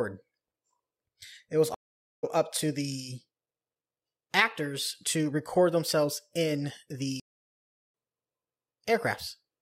It was up to the actors to record themselves in the aircrafts